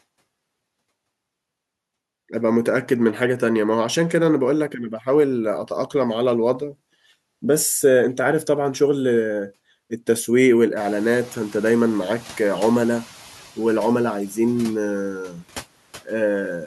ابقى متأكد من حاجة تانية ما هو عشان كده انا بقول لك انا بحاول اتأقلم على الوضع بس آه، انت عارف طبعا شغل آه، التسويق والاعلانات فانت دايما معاك عملاء والعملاء عايزين آه، آه،